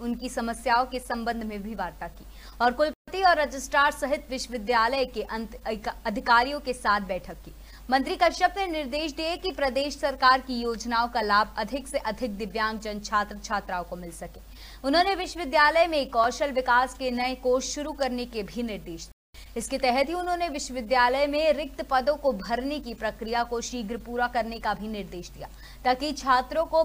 उनकी समस्याओं के संबंध में भी वार्ता की और कुलपति और रजिस्ट्रार सहित विश्वविद्यालय के अधिकारियों के साथ बैठक की मंत्री कश्यप ने निर्देश दिए कि प्रदेश सरकार की योजनाओं का लाभ अधिक से अधिक दिव्यांग जन छात्र छात्राओं को मिल सके उन्होंने विश्वविद्यालय में कौशल विकास के नए कोर्स शुरू करने के भी निर्देश इसके तहत ही उन्होंने विश्वविद्यालय में रिक्त पदों को भरने की प्रक्रिया को शीघ्र पूरा करने का भी निर्देश दिया ताकि छात्रों को